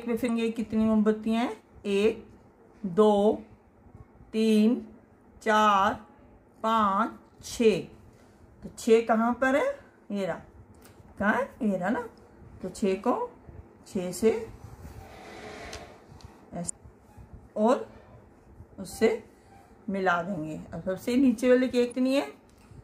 पे फिर गिनेंगे कितनी मोमबत्तियाँ हैं एक दो तीन चार पाँच छ तो छ कहाँ पर है ये रहा कहाँ है ये रहा ना तो छ को छ से ऐसे और उससे मिला देंगे अब सबसे नीचे वाले केक कितनी है